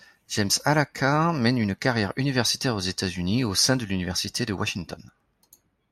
James Alaka mène une carrière universitaire aux États-Unis, au sein de l'université de Washington.